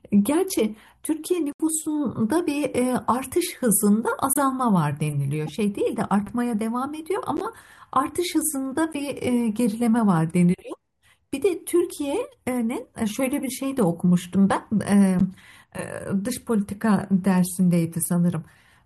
Gerçi Türkiye nüfusunda bir e, artış hızında azalma var deniliyor. Şey değil de artmaya devam ediyor ama artış hızında bir e, gerileme var deniliyor. Bir de Türkiye'nin e, şöyle bir şey de okumuştum ben e, e, dış politika dersindeydi sanırım.